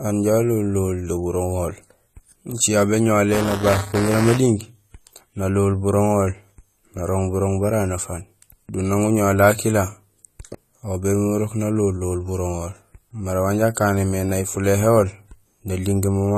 Aan inja alohul lohul do buroŋol. Ñicé aw béñoow halé nabaak kun jaraam aling, nalohul buroŋol, narooŋ burooŋ bara anafaan. Do nang uñoow alé akiliya, aw bémiir urok nalohul lohul buroŋol. Mara wanja aknéén mé nay fuléhéhool naling mama